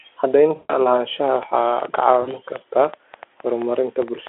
Cadaynta lahaanshaha waxay kaa caawin kartaa horumarinta bulshada.